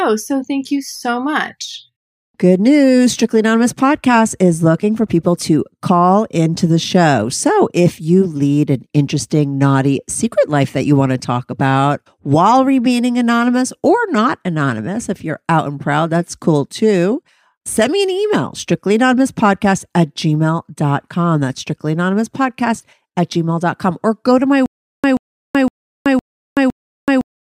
So thank you so much. Good news Strictly Anonymous podcast is looking for people to call into the show. So if you lead an interesting, naughty secret life that you want to talk about while remaining anonymous or not anonymous, if you're out and proud, that's cool too. Send me an email, strictly anonymous podcast at gmail.com. That's strictly anonymous podcast at gmail.com. Or go to my podcast.com,